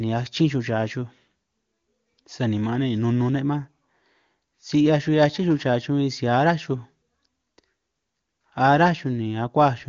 ni achín xuj ya xuj sani maan ne' ni nunun ne' mánj, si 'hiaj xuj achín xuj ya xuj bin si ará xuj ará xuj ni akuaj xuj,